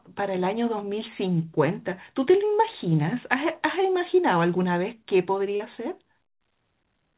para el año dos mil cincuenta. ¿Tú te lo imaginas? ¿Has, has imaginado alguna vez qué podría ser?